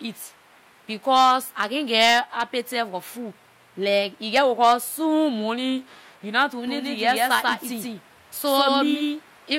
to eat, because I can't get appetite for food. Like you jeh wake up soon morning, you nah do anything- you jeh start eating. So me,